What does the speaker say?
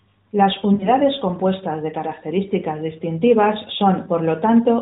Las unidades compuestas de características distintivas son, por lo tanto,